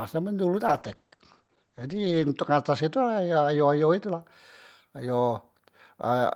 jaman dulu dak katek, jadi untok ngatasi tu ayo- ayo itu la ayo eh